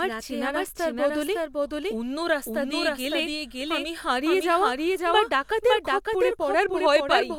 রাতে আমার চেনা রাস্তার বদলে অন্য রাস্তা দিয়ে গেলে আমি হারিয়ে যাওয়া বা ডাকাতের খপ্পরে পড়ার